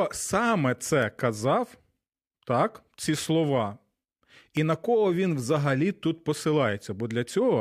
саме це казав, так, ці слова і на кого він взагалі тут посилається? Бо для цього